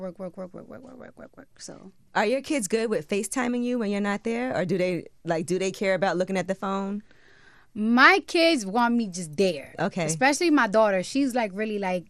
work, work, work, work, work, work, work, work, work. So are your kids good with FaceTiming you when you're not there? Or do they like do they care about looking at the phone? My kids want me just there. Okay. Especially my daughter. She's like really like